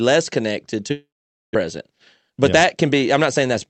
less connected to present. But yeah. that can be I'm not saying that's